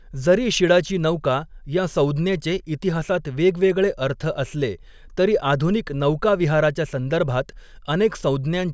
जरी शिडाची नौका या संज्ञेचे इतिहासात वेगवेगळे अर्थ असले, तरी आधुनिक नौकाविहाराच्या संदर्भात अनेक संज्ञांचे